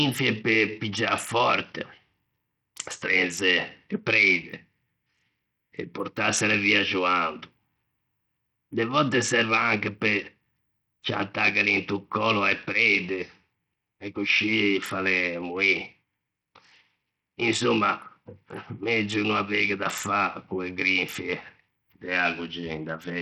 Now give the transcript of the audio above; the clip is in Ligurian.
grinfie pe piggiâ fòrte, strenze e preide, e portâsele via xoando; de vòtte servan anche pe ciantâghele into còllo a-e preide, e coscì fâle moî; insomma, megio no avieghe da fâ co-e grinfie de agoge, in davei.